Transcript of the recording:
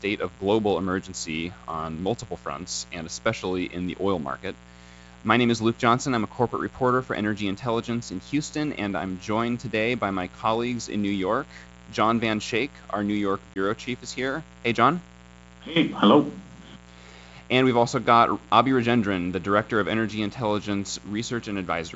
state of global emergency on multiple fronts, and especially in the oil market. My name is Luke Johnson. I'm a corporate reporter for Energy Intelligence in Houston, and I'm joined today by my colleagues in New York. John Van Shake, our New York bureau chief, is here. Hey, John. Hey, hello. And we've also got Abhi Rajendran, the Director of Energy Intelligence Research and Advisory